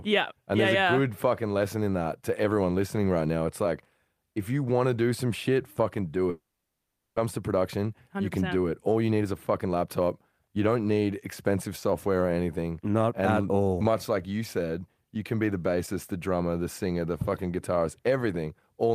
Yeah. And there's yeah. a good fucking lesson in that to everyone listening right now. It's like if you want to do some shit, fucking do comes to production, 100%. you can do it. All you need is a fucking laptop. You don't need expensive software or anything. Not and at all. Much like you said, you can be the bassist, the drummer, the singer, the fucking guitarist, everything, all